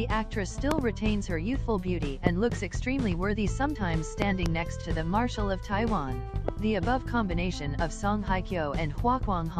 the actress still retains her youthful beauty and looks extremely worthy sometimes standing next to the Marshal of Taiwan. The above combination of Song Hye Kyo and Hua Kwanghan